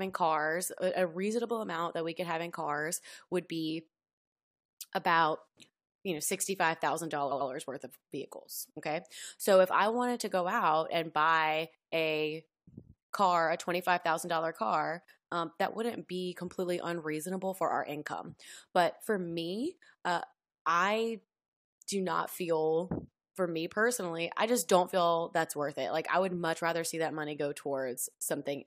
in cars, a, a reasonable amount that we could have in cars would be about you know $65,000 worth of vehicles, okay? So if I wanted to go out and buy a car, a $25,000 car, um, that wouldn't be completely unreasonable for our income. But for me, uh, I do not feel for me personally, I just don't feel that's worth it. Like, I would much rather see that money go towards something